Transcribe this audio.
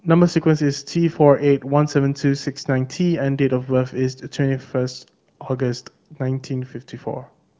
number sequence is T four eight one seven two six nine T and date of birth is twenty first August nineteen fifty four